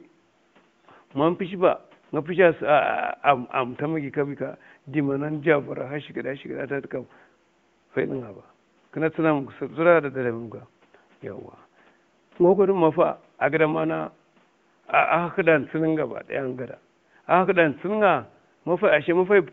nga n'tè wiy, mpizhè ba anga m'pizhè antamagi kabi sa ngadè var n'dura bi. nga gèdè dayi mafa a hahud a tsina gaba daya a nga gada'a. ahh ashè maffay ba